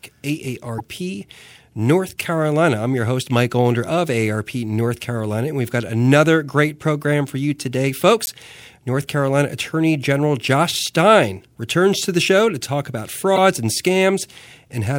AARP North Carolina. I'm your host, Mike Olender of AARP North Carolina, and we've got another great program for you today, folks. North Carolina Attorney General Josh Stein returns to the show to talk about frauds and scams and how